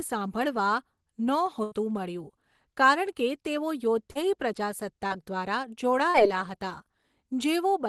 સાંભળવા નહોતું મળ્યું કારણ કે તેઓ યૌધેય પ્રજાસત્તાક દ્વારા જોડાયેલા હતા જેઓ